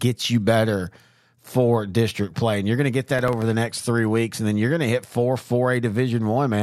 gets you better for district play, and you're going to get that over the next three weeks, and then you're going to hit four four A Division One, man.